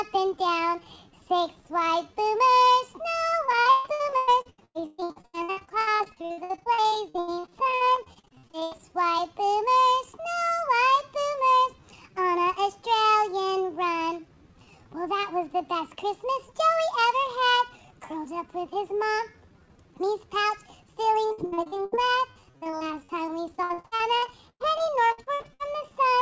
up and down. Six white six white boomers, snow white boomers, on an Australian run. Well, that was the best Christmas Joey ever had, curled up with his mom. Me's pouch, feeling snug and glad. The last time we saw Santa, heading northward from the sun.